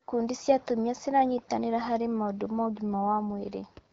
Ikundi cia atumia ciranyitanĩra harĩ maũndũ ma ũgima wa mwĩrĩ.